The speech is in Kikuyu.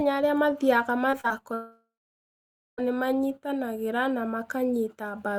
arĩa mathiaga mathako-inĩ nĩ manyitanagĩra na makaanyita mbaru.